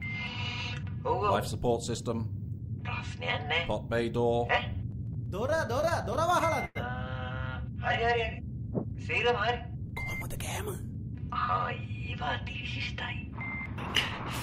Life support system. Pod bay door. Eh? Dora, Dora, Dora Vahalada. Uh, hari, hari. Seeram, hari. Como the game? Ah, Eva, this is time.